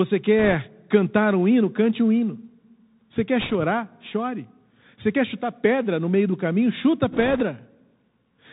Você quer cantar um hino? Cante um hino. Você quer chorar? Chore. Você quer chutar pedra no meio do caminho? Chuta pedra.